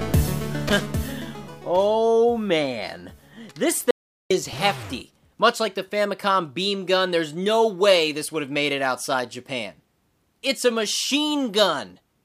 oh man, this thing is hefty. Much like the Famicom beam gun, there's no way this would have made it outside Japan. It's a machine gun!